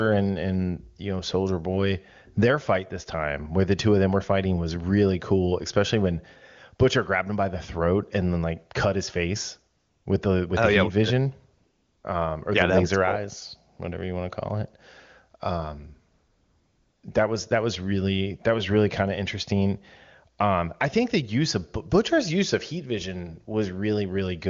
and and you know Soldier Boy their fight this time where the two of them were fighting was really cool especially when Butcher grabbed him by the throat and then like cut his face with the with oh, the yeah. heat vision um, or yeah, the laser cool. eyes whatever you want to call it um, that was that was really that was really kind of interesting um, I think the use of Butcher's use of heat vision was really really